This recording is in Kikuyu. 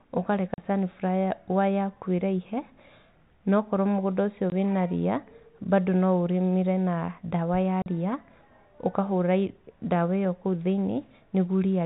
ũkareka Sunflower yaku ĩraihe, no korwo mũgũnda ũcio wĩna ria, bando no ũrĩmĩre na ndawa ya ria, ũkahũra ndawa ĩyo kũu thĩiniĩ, nĩguo ria